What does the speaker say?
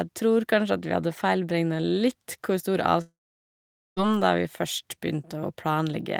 jeg tror kanskje at vi hadde feilberegna litt hvor store om, da vi først begynte å planlegge